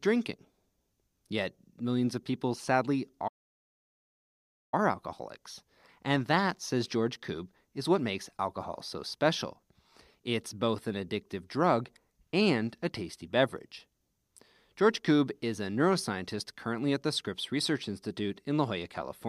drinking. Yet, millions of people sadly are alcoholics. And that, says George Koob, is what makes alcohol so special. It's both an addictive drug and a tasty beverage. George Koob is a neuroscientist currently at the Scripps Research Institute in La Jolla, California.